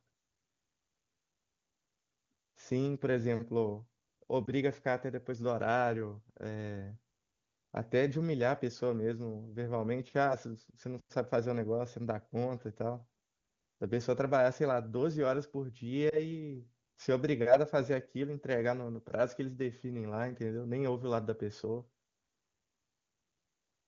Sim, por exemplo, obriga a ficar até depois do horário, é, até de humilhar a pessoa mesmo, verbalmente. Ah, você você não sabe fazer o negócio, você não dá conta e tal. Da pessoa trabalhar, sei lá, 12 horas por dia e ser obrigada a fazer aquilo, entregar no, no prazo que eles definem lá, entendeu? Nem ouve o lado da pessoa.